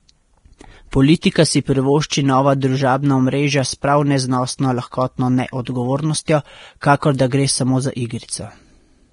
Politika si privošči nova družabna omrežja s prav neznosno lahkotno neodgovornostjo, kakor da gre samo za igrico.